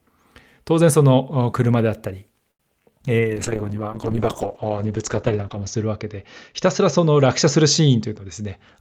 当然その車であったり、えー、最後にはゴミ箱にぶつかったりなんかもするわけで、ひたすらその落車するシーンというのをですね、